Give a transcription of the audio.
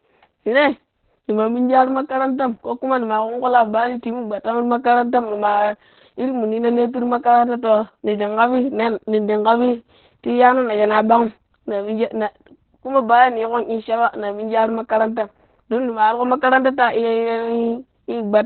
Ne, ne maa minyii aro̱ makarantam, ko kuma ne maa ƙungƙo labari ta yiimu gbattam ti makaranta muni ma irin minu yiina laifi ti makaranta to nindang ƙabi ne nin dang ƙabi ti iyaano̱ nasha naa bang'um kuuma ɓayan ne nyiiƙon shaba, noa miniji waro̱ makaranteem don ne maa warƙo makaranta ta iya yiireno̱, ii gbattam